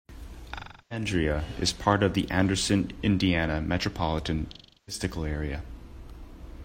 Alexandria is part of the Anderson, Indiana Metropolitan Statistical Area.